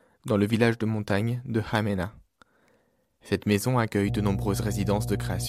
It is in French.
dans le village de montagne de Hamena. Cette maison accueille de nombreuses résidences de création,